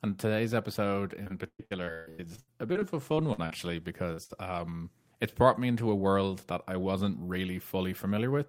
And today's episode in particular is a bit of a fun one, actually, because um, it's brought me into a world that I wasn't really fully familiar with.